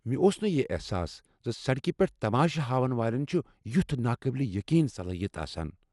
مےٚ اوس نہٕ یِہ احساس ز سڑکہ پیٹھ تماشہِ ہاون والین چھٗ یٗتھ ناقابلِ یقین صلاحیت آسان۔